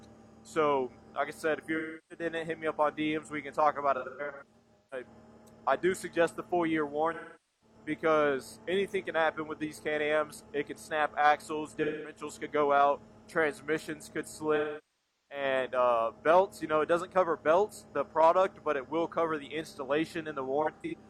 So, like I said, if you're in it, hit me up on DMs. We can talk about it there. But I do suggest the four-year warranty because anything can happen with these Can-Ams. It can snap axles, differentials could go out, transmissions could slip, and uh, belts. You know, it doesn't cover belts, the product, but it will cover the installation and the warranty.